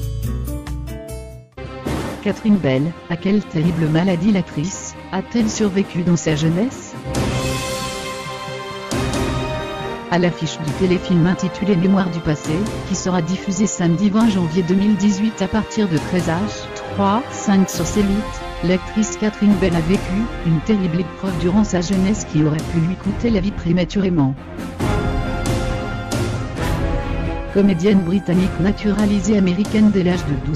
Catherine Bell, à quelle terrible maladie l'actrice a-t-elle survécu dans sa jeunesse à l'affiche du téléfilm intitulé Mémoires du passé, qui sera diffusé samedi 20 janvier 2018 à partir de 13h 3, sur c l'actrice Catherine Bell a vécu une terrible épreuve durant sa jeunesse qui aurait pu lui coûter la vie prématurément. Comédienne britannique naturalisée américaine dès l'âge de 12